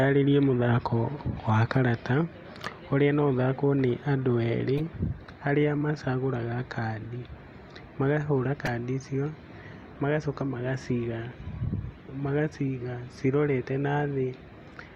ndarĩrie mũthako wa karata ũrĩa no ũthakwo nĩ andũ erĩ arĩa macagũraga kandi, makahũra kandi icio magacoka magaciga magaciga cirorete nathĩ,